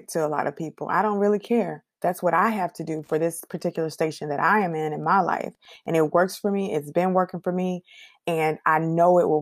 to a lot of people i don't really care that's what i have to do for this particular station that i am in in my life and it works for me it's been working for me and i know it will